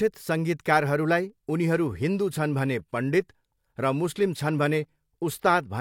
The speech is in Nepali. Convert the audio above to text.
सङ्गीतकारहरूलाई उनीहरू हिन्दु छन् भने पण्डित र मुस्लिम छन् भने उस्ताद